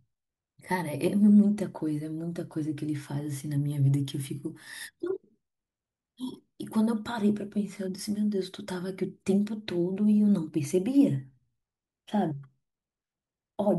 Cara, é muita coisa, é muita coisa que ele faz assim na minha vida que eu fico. E e quando eu parei para pensar, eu disse: Meu Deus, tu tava aqui o tempo todo e eu não percebia, sabe? Ó,